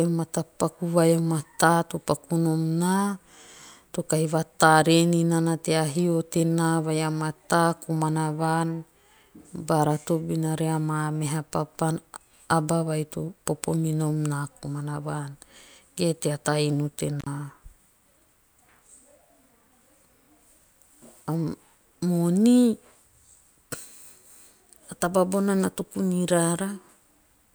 matapaku mataa vai to paku nom naa. to kahi vatare ninana tea hio tenaa vai a mataa komana vaan. bara tobina maa meha papana aba vai to popo minom naa komana vaan. ge tea komana ta inu tenaa. A moni. a taba bona na toku noraara.